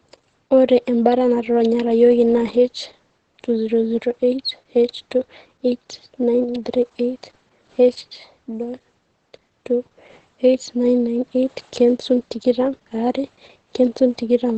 0ree embata natonyorayioki naa H-008,H-8938,H-8998,KENSUN TIKITAM AARE, KENSUN TIKITAM